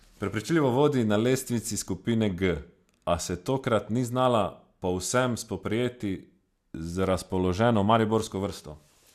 Prepričljivo vodi na lestvici skupine G, a se tokrat ni znala povsem spoprijeti z razpoloženo mariborsko vrsto.